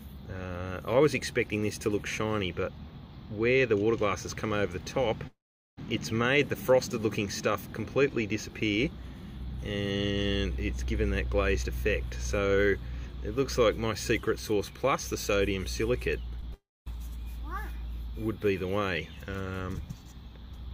uh, I was expecting this to look shiny but where the water glass has come over the top it's made the frosted looking stuff completely disappear and it's given that glazed effect so it looks like my secret sauce plus the sodium silicate would be the way um,